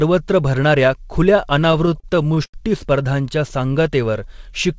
सर्वत्र भरणाऱ्या खुल्या अनावृत्त मुष्टी स्पर्धांच्या सांगतेवर